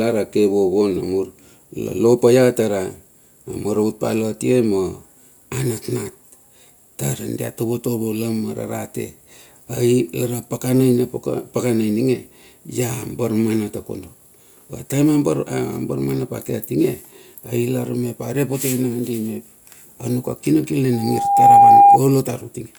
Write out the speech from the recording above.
ake vovon namur la lopa ia tara maravut pa la tie ma anatnat, tar dia tovotovo la ma rarate. Ai lar ma pakana ininge, ia barmana, takondo ataem a barmana ap ake atinge, ailar mep are potei nandi mep, anuk a kinakil ana tara van olo tar utinge,